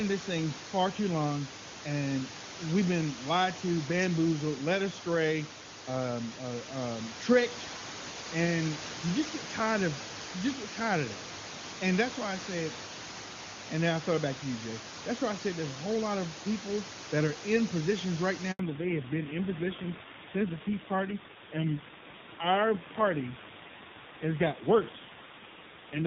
in this thing far too long and we've been lied to, bamboozled, led astray, um, uh, um, tricked, and you just get tired of just get tired of that. And that's why I said, and then I throw it back to you, Jay. That's why I said there's a whole lot of people that are in positions right now that they have been in positions since the Tea Party, and our party has got worse. And